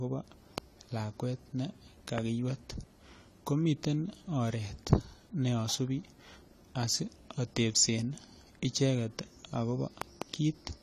agobo lakwet ne kakiywet ko miten oret ne asubi asi atebsen icheget kit